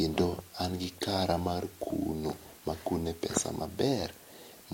kendo an gi kara mar kuno ma akune pesa ma ber